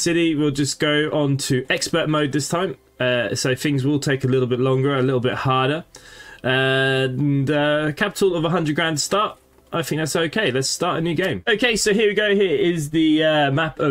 city. We'll just go on to expert mode this time. Uh, so things will take a little bit longer, a little bit harder. and uh, capital of 100 grand start. I think that's okay. Let's start a new game. Okay, so here we go. Here is the uh, map